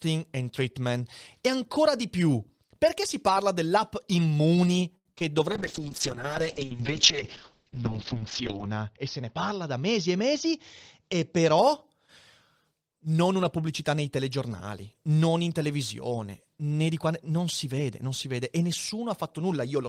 and treatment, e ancora di più, perché si parla dell'app Immuni che dovrebbe funzionare e invece non funziona e se ne parla da mesi e mesi e però non una pubblicità nei telegiornali, non in televisione, né di qua, non si vede, non si vede e nessuno ha fatto nulla. Io l'ho